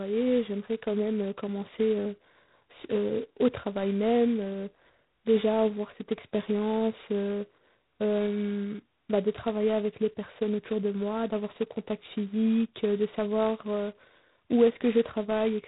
travailler, j'aimerais quand même euh, commencer euh, s- euh, au travail même, euh, déjà avoir cette expérience euh, euh, bah, de travailler avec les personnes autour de moi, d'avoir ce contact physique, euh, de savoir euh, où est-ce que je travaille,